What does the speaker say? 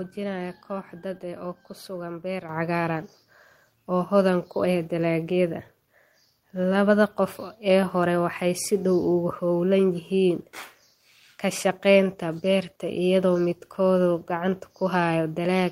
mujinaaya koox dad ah oo kusugan beer cagaaran, oo hodan ku eh dalaagyada, labada qof ee hore waxeey si dow oogu hoolan yihiin, kashaqeenta beerta ayado midkooda uu gacanta kuhaayo dalaag